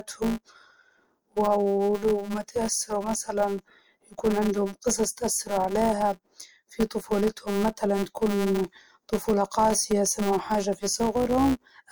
سترني وحماني وكانت